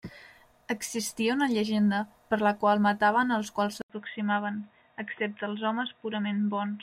Existia una llegenda per la qual mataven als quals s'aproximaven, excepte als homes purament bons.